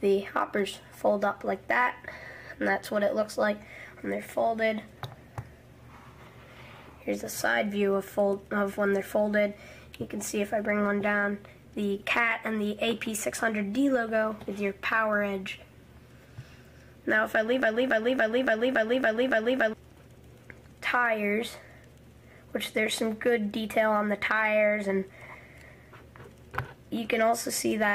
the hoppers fold up like that, and that's what it looks like when they're folded. Here's a side view of, fold, of when they're folded. You can see if I bring one down, the cat and the AP600D logo with your power edge. Now if I leave tires, which there's some good detail on the tires, and you can also see that